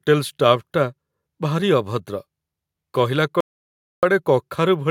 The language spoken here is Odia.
ହୋଟେଲ୍‌ ଷ୍ଟାଫ୍‌ଟା ଭାରି ଅଭଦ୍ର । କହିଲା କ'ଣ କୁଆଡ଼େ କଖାରୁ